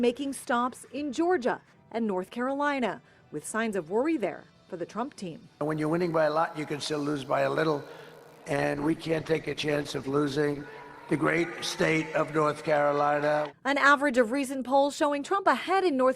making stops in Georgia and North Carolina, with signs of worry there for the Trump team. When you're winning by a lot, you can still lose by a little and we can't take a chance of losing the great state of North Carolina. An average of recent polls showing Trump ahead in North